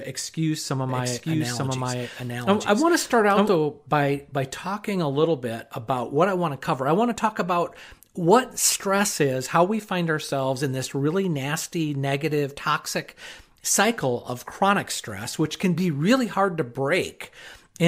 excuse some of my analogies. Um, I, want to start out though by by talking a little bit about what I want to cover. I want to talk about what stress is, how we find ourselves in this really nasty, negative, toxic cycle of chronic stress which can be really hard to break